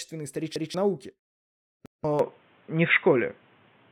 качественные исторические науки. Но не в школе.